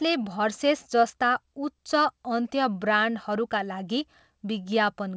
versus जस्ता उच्च अन्त्य ब्रान्डहरूका लागि विज्ञापन